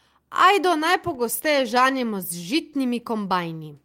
Ajdo najpogosteje žanjemo z žitnimi kombajni.